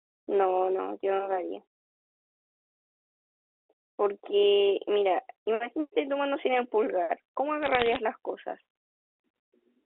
no, no, yo no lo haría. Porque, mira, imagínate tu mano sin el pulgar. ¿Cómo agarrarías las cosas?